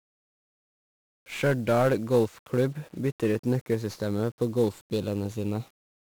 Stjørdal golfklubb bytter ut nøkkelsystemet på golfbilene sine.